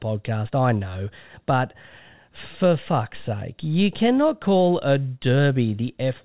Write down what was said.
podcast. I know, but for fuck's sake, you cannot call a derby the